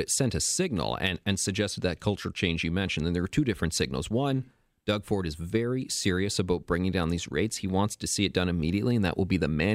it sent a signal and, and suggested that culture change you mentioned. And there were two different signals. One, Doug Ford is very serious about bringing down these rates. He wants to see it done immediately, and that will be the